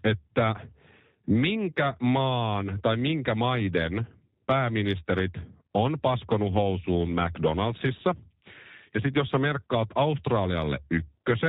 että minkä maan tai minkä maiden pääministerit on paskonut housuun McDonaldsissa. Ja sitten jos sä merkkaat Australialle ykkösen